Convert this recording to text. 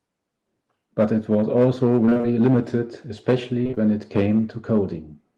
But it was also very limited, especially when it came to coding.